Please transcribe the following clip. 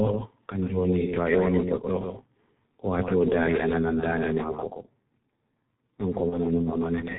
do kanjoni to ayoni goddo ko ato dahi anananda dem ako, anko mananononanete.